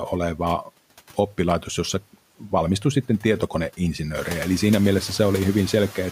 oleva oppilaitos, jossa valmistui sitten tietokoneinsinöörejä. Eli siinä mielessä se oli hyvin selkeä,